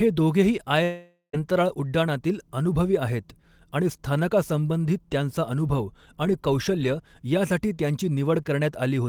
हे दोघेही अंतराळ उड्डाणातील अनुभवी आहेत आणि स्थानकासंबंधित त्यांचा अनुभव आणि कौशल्य यासाठी त्यांची निवड करण्यात आली